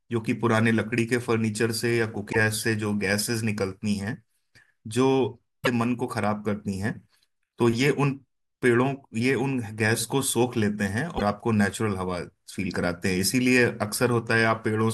जो कि पुराने लकड़ी के फर्नीचर से या कुकिंग गैस से जो गैसेस निकलती हैं जो मन को खराब करती हैं तो ये उन पेड़ों ये उन गैस को सोख लेते हैं और आपको नेचुरल हवा फील कराते हैं इसीलिए अक्सर होता है आप पेड़ों